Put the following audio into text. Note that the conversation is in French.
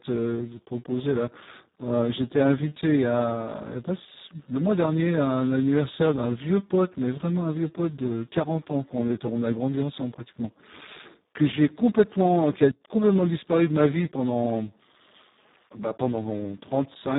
te- te proposer là. Euh, j'étais invité il y a, il y a pas si- le mois dernier à un anniversaire d'un vieux pote, mais vraiment un vieux pote de 40 ans qu'on était, on a grandi ensemble pratiquement. que j'ai complètement, qui a complètement disparu de ma vie pendant, bah, pendant trente